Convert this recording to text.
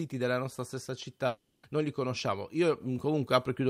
siti della nostra stessa città non li conosciamo. Io mm, comunque apro e chiudo